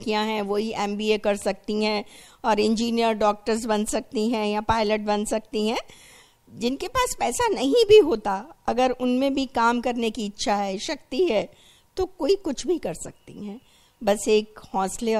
लड़कियां हैं वही एम कर सकती हैं और इंजीनियर डॉक्टर्स बन सकती हैं या पायलट बन सकती हैं जिनके पास पैसा नहीं भी होता अगर उनमें भी काम करने की इच्छा है शक्ति है तो कोई कुछ भी कर सकती हैं बस एक हौसले